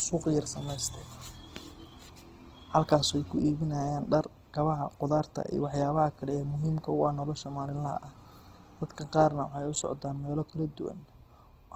suuq yar sameystay, halkaasoo ay ku iibinayaan dhar, kabaha, khudaarta iyo waxyaabaha kale ee muhiimka u ah nolosha maalinlaha ah. Dadka qaarna waxay u socdaan meelo kala duwan,